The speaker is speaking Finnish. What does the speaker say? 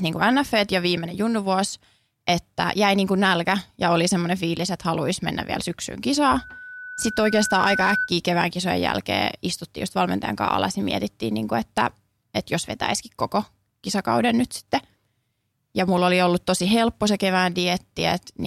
niin kuin ja viimeinen junnuvuosi, että jäi niin kuin nälkä ja oli semmoinen fiilis, että haluaisi mennä vielä syksyyn kisaa. Sitten oikeastaan aika äkkiä kevään kisojen jälkeen istuttiin just valmentajan kanssa alas ja mietittiin, niin kuin, että, että jos vetäisikin koko kisakauden nyt sitten. Ja mulla oli ollut tosi helppo se kevään dietti, että